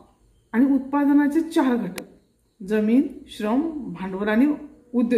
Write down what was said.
आणि उत्पादनाचे चार घटक जमीन श्रम भांडवल आणि